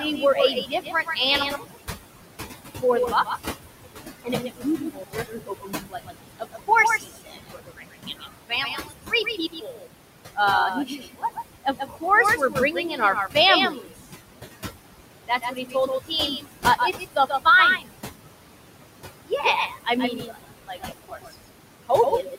were a different animal for the Bucks. And it was Budenholzer who opened the floodgates. Of course, he said, we're bringing in our families. Three people. Uh, he, what? Of course, we're bringing in our families. That's what he told the team. Uh, it's the finals. Yeah, I mean, bud, like, of course. COVID?